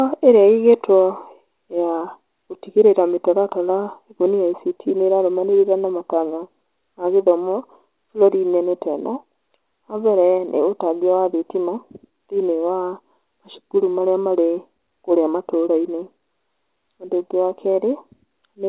ĩrĩa ĩigĩtwo ya gũtigĩrĩra mĩtaratara ĩkoniĩ ICT nĩ ĩrarũmanĩrĩra na matanya ma gĩthomo bũrũri-inĩ nĩ ta ĩno; Wa mbere nĩ ũtambia wa thitima thĩinĩ wa macukuru marĩa marĩ. Ũndũ ũngĩ wa kerĩ nĩ